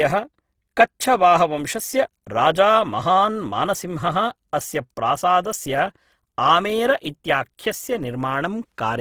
कच्छवाहवंशस्य राजा महान् मानसिंहः अस्य प्रासादस्य आमेर इत्याख्यस्य निर्माणं